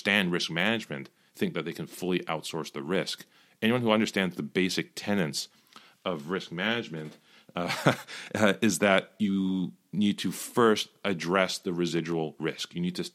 risk management think that they can fully outsource the risk. Anyone who understands the basic tenets of risk management uh, is that you need to first address the residual risk. You need to